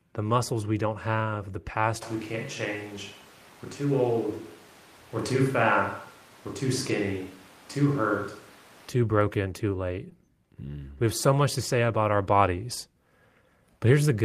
the muscles we don't have, the past we can't change, we're too old. We're too fat. We're too skinny, too hurt, too broken, too late. Mm. We have so much to say about our bodies. But here's the good